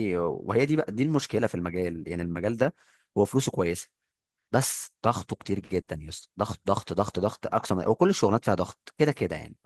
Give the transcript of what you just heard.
ايه وهي دي بقى دي المشكله في المجال يعني المجال ده هو فلوسه كويسه بس ضغطه كتير جدا يا اسطى ضغط ضغط ضغط ضغط اقصى من وكل الشغلانات فيها ضغط كده كده يعني